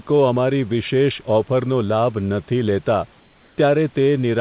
અમારી વિશેષ ઓફરનો લાભ નથી લેતા, ત્યારે તે